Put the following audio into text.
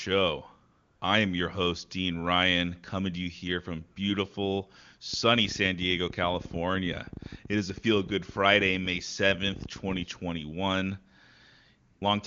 show. I am your host, Dean Ryan, coming to you here from beautiful, sunny San Diego, California. It is a Feel Good Friday, May 7th, 2021. Longtime